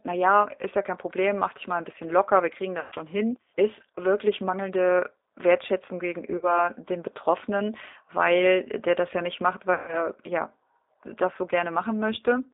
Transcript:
na ja, ist ja kein Problem, mach dich mal ein bisschen locker, wir kriegen das schon hin, ist wirklich mangelnde Wertschätzung gegenüber dem Betroffenen, weil der das ja nicht macht, weil ja das so gerne machen möchte,